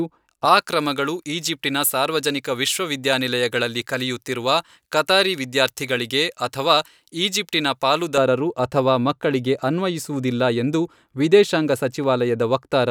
ಆ ಕ್ರಮಗಳು ಈಜಿಪ್ಟಿನ ಸಾರ್ವಜನಿಕ ವಿಶ್ವವಿದ್ಯಾನಿಲಯಗಳಲ್ಲಿ ಕಲಿಯುತ್ತಿರುವ ಕತಾರಿ ವಿದ್ಯಾರ್ಥಿಗಳಿಗೆ ಅಥವಾ ಈಜಿಪ್ಟಿನ ಪಾಲುದಾರರು ಅಥವಾ ಮಕ್ಕಳಿಗೆ ಅನ್ವಯಿಸುವುದಿಲ್ಲ ಎಂದು ವಿದೇಶಾಂಗ ಸಚಿವಾಲಯದ ವಕ್ತಾರರು